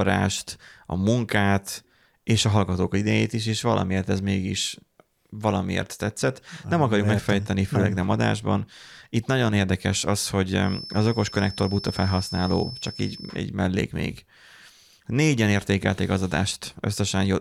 erőforrást, a munkát és a hallgatók idejét is, és valamiért ez mégis valamiért tetszett. Nem akarjuk Lehet, megfejteni, főleg nem. nem adásban. Itt nagyon érdekes az, hogy az okos konnektor buta felhasználó, csak így egy mellék még. Négyen értékelték az adást összesen